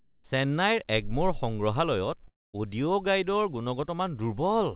চেন্নাইৰ এগ্ম'ৰ সংগ্ৰহালয়ত অডিঅ' গাইডৰ গুণগত মান দুৰ্বল।